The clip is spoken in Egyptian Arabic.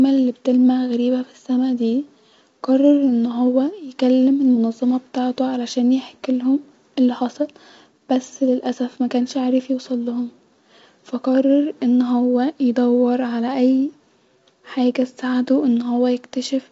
الغريبه الي بتلمع دي - قرر ان هو يكلم المنظمه بتاعتو عشان يحكيلهم الي حصل-بس للاسف مكنش عارف يوصلهم-فقرر ان هو يدور علي اي حاجه تساعدو-ان هو يكتشف